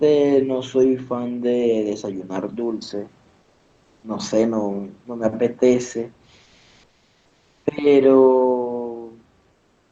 no soy fan de desayunar dulce. No sé, no, no me apetece. Pero